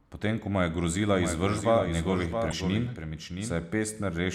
Potem ko mu je grozila izvršba njegovih premičnin, se je Pestner